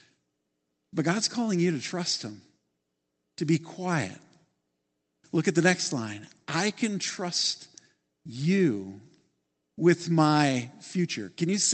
But God's calling you to trust Him, to be quiet. Look at the next line I can trust you with my future. Can you say